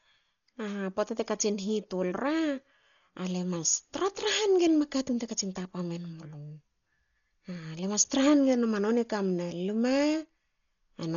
A poata te katsin hitul ra. ale mas tra- tra hanige mna katun te katsin tapa menmulu. Ale mas tra hange num noni e kamna lma.